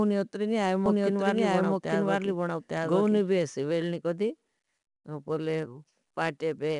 गुहनी उत्री नहीं आए मोक्किन वारली बनाओंते हैं। गुहनी बैसी वेलनी कोड़ी पाटे